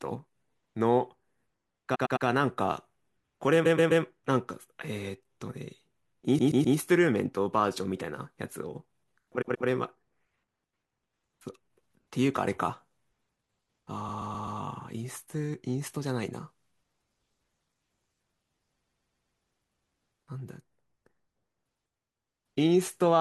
トの、がなんか、これ、なんか、えーっとね、インストゥルーメントバージョンみたいなやつを、これは、そうっていうかあれか。ああ、インスト、インストじゃないな。なんだ。インスト